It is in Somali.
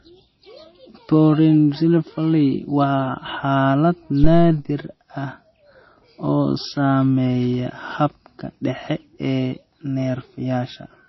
Porencephaly waa xaalad naadir ah oo saameeya habka dhexe ee neerfayaasha.